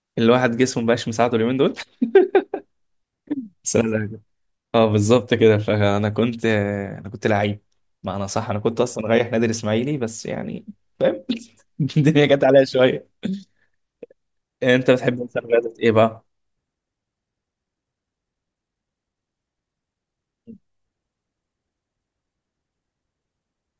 الواحد جسمه مبقاش مساعده اليومين دول بس أنا زهقان. اه بالظبط كده فانا كنت آه، انا كنت لعيب معنى صح انا كنت اصلا رايح نادي الاسماعيلي بس يعني فاهم الدنيا جت عليا شويه انت بتحب مثلا رياضة ايه بقى؟